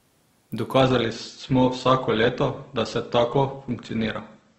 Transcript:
Dokazali smo vsako leto, da se tako funkcionira.